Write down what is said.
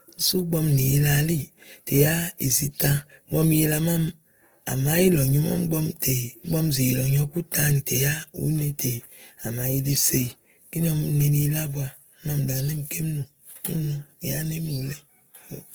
sú ígbɔ ɔmi nì yila elíì yá ìzità. Ígbɔ ɔmi yila nyo mámi, à màá yilɔ̀ nyo mámi tè yá ígbɔ ɔmi zì yìlɔ̀ nyo ɔku útããnì tè yá ùú ne tè à mà yili so ìyì kíni e me ni yila ábua uni ɔmi ɖàa nɔ emì kém nù. ì wàá nɔ émì wúlé